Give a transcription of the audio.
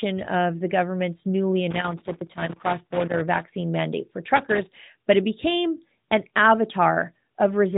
of the government's newly announced at the time cross-border vaccine mandate for truckers but it became an avatar of